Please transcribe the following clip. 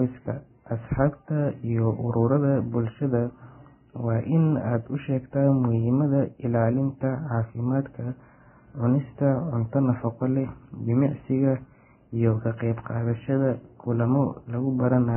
qoyska, asxaabta iyo ururada bulshada. Waa in aad u sheegtaa muhiimadda ilaalinta caafimaadka, cunista cunto nafaqo leh, jimicsiga, iyo ka qayb qaadashada kulamo lagu baranayo